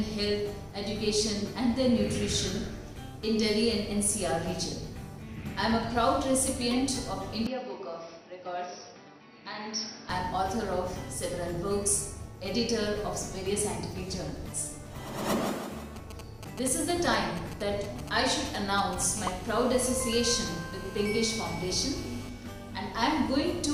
health, education and their nutrition in Delhi and NCR region. I am a proud recipient of India Book of Records and I am author of several books, editor of various scientific journals. This is the time that I should announce my proud association with Pinkishe Foundation and I'm going